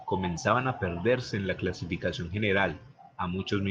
comenzaban a perderse en la clasificación general, a muchos